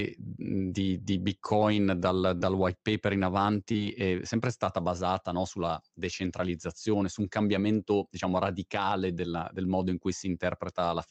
mhmm, di, di Bitcoin dal, dal, white paper in avanti è sempre stata basata no, sulla decentralizzazione, su un cambiamento diciamo radicale della, del modo in cui si interpreta la